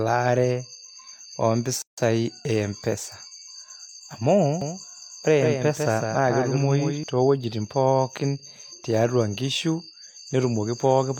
elaare ompisai empesa amu ore empesa naa ketumoyu toowuejitin pookin tiatua inkishu netumoki pooki